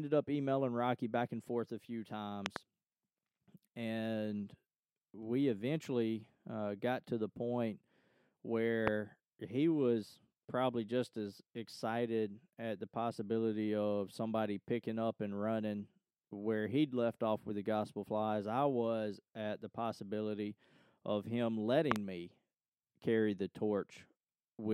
ended up emailing Rocky back and forth a few times and we eventually uh, got to the point where he was probably just as excited at the possibility of somebody picking up and running where he'd left off with the gospel flies. I was at the possibility of him letting me carry the torch